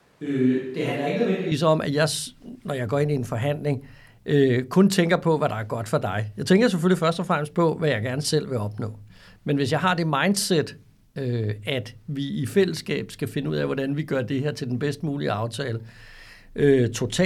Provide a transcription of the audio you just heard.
Øh, det handler ikke nødvendigvis om, at jeg, når jeg går ind i en forhandling, øh, kun tænker på, hvad der er godt for dig. Jeg tænker selvfølgelig først og fremmest på, hvad jeg gerne selv vil opnå. Men hvis jeg har det mindset, øh, at vi i fællesskab skal finde ud af, hvordan vi gør det her til den bedst mulige aftale, øh, totalt